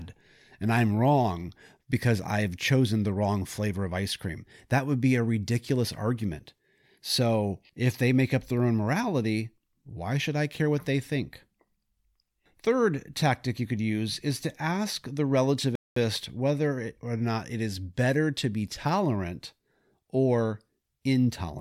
and I'm wrong because I have chosen the wrong flavor of ice cream. That would be a ridiculous argument. So if they make up their own morality, why should I care what they think? Third tactic you could use is to ask the relativist whether or not it is better to be tolerant or intolerant.